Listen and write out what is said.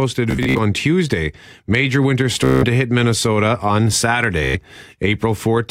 posted a video on Tuesday. Major winter storm to hit Minnesota on Saturday, April 14,